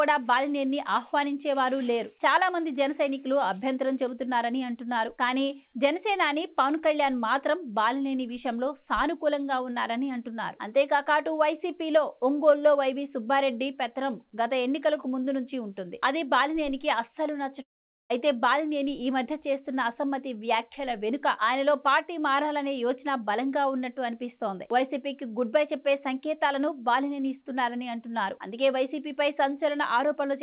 కూడా బాలినేని ఆహ్వానించేవారు లేరు చాలా మంది జన సైనికులు అభ్యంతరం చెబుతున్నారని అంటున్నారు కానీ జనసేనాని పవన్ కళ్యాణ్ మాత్రం బాలినేని విషయంలో సానుకూలంగా ఉన్నారని అంటున్నారు అంతేకాక అటు వైసీపీలో ఒంగోలులో వైవి సుబ్బారెడ్డి పెత్తనం గత ఎన్నికలకు ముందు నుంచి ఉంటుంది అది బాలినేనికి అస్సలు నచ్చటం అయితే బాలి బాలినేని ఈ మధ్య చేస్తున్న అసమ్మతి వ్యాఖ్యల వెనుక ఆయనలో పార్టీ మారాలనే యోచన బలంగా ఉన్నట్టు అనిపిస్తోంది వైసీపీకి గుడ్ బై చెప్పే సంకేతాలను బాలినేని ఇస్తున్నారని అంటున్నారు అందుకే వైసీపీపై సంచలన ఆరోపణలు